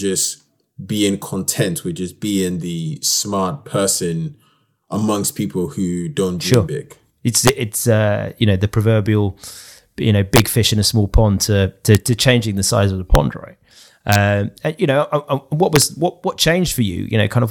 just being content with just being the smart person amongst people who don't dream sure. big. It's it's uh, you know the proverbial you know big fish in a small pond to to, to changing the size of the pond, right? Um, and, you know, uh, uh, what was what what changed for you? You know, kind of